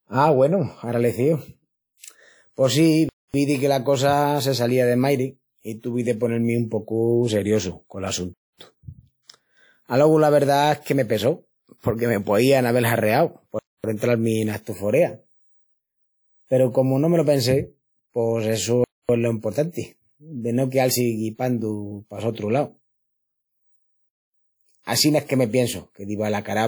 Á, güenu, agralecíu. Pos sí, vidi que la cosa se salía de mairi i tuvi de ponel-mi un pocu seriosu col assuntu. Alogu la verdà es que me pesó, porque me poìan avel harreau por entral-mi ena estoforea. Peru comu no me lo pensé pos essu es lo emportanti, de no queal-si guipandu pa sotru lau. Assina es que me piensu que diva la carava